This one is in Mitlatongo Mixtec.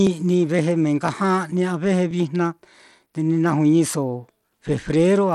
i'ni ve nka ja'ni ve jna, te ni najuiñiso fefreru